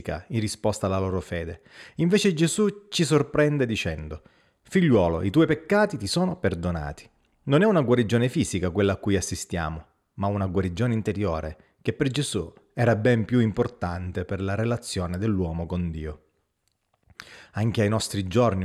in risposta alla loro fede. Invece Gesù ci sorprende dicendo, Figliuolo, i tuoi peccati ti sono perdonati. Non è una guarigione fisica quella a cui assistiamo, ma una guarigione interiore, che per Gesù era ben più importante per la relazione dell'uomo con Dio. Anche ai nostri giorni